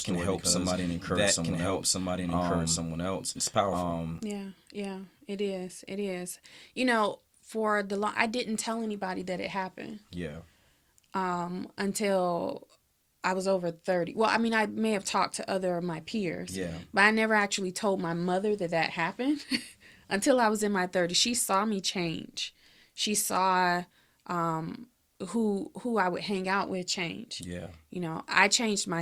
story because mm-hmm. that can help somebody and encourage someone else. Um, it's powerful. Yeah, yeah, it is. It is. You know, for the long I didn't tell anybody that it happened. Yeah. Um, until I was over 30. Well, I mean, I may have talked to other of my peers. Yeah. But I never actually told my mother that that happened until I was in my 30s. She saw me change. She saw um, who who I would hang out with change. Yeah. You know, I changed